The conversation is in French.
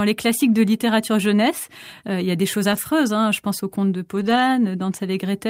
les classiques de littérature jeunesse, il y a des choses affreuses. Hein. Je pense au conte de Podane, celle de